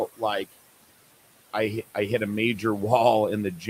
like I I hit a major wall in the